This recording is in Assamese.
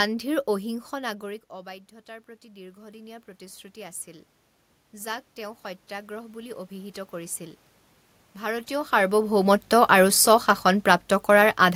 গান্ধীৰ অহিংস নাগৰিক অবাধ্যতাৰ প্ৰতি দীৰ্ঘদিনীয়া প্ৰতিশ্ৰুতি আছিল, যাক তেওঁ সত্যাগ্ৰহ বুলি অভিহিত কৰিছিল, ভাৰতীয় সাৰ্বভৌমত্ব আৰু স্বশাসন প্ৰাপ্ত কৰাৰ